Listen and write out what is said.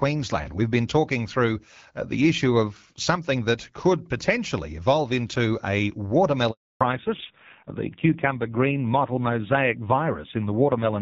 Queensland. We've been talking through uh, the issue of something that could potentially evolve into a watermelon crisis, uh, the cucumber green mottle mosaic virus in the watermelon